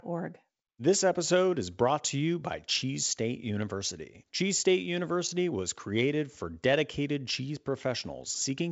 This episode is brought to you by Cheese State University. Cheese State University was created for dedicated cheese professionals seeking